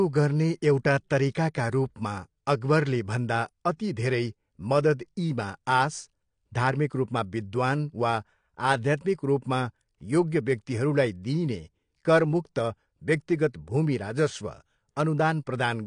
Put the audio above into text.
गर्ने एउटा तरिकाका रूपमा अकबरले भन्दा अति धेरै मदद इ मा आस, धार्मिक रूपमा विद्वान वा आध्यात्मिक रूपमा योग्य व्यक्तिहरूलाई दिइने कर मुक्त व्यक्तिगत भूमि राजस्व अनुदान प्रदान